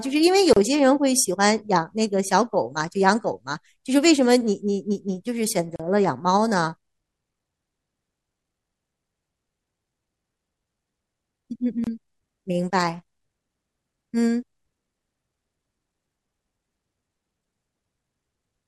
就是因为有些人会喜欢养那个小狗嘛，就养狗嘛，就是为什么你你你你就是选择了养猫呢？嗯嗯，明白，嗯。